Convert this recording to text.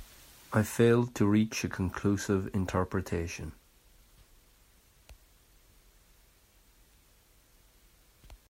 I failed to reach a conclusive interpretation.